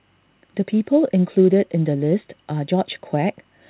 the people included in the list are George Quek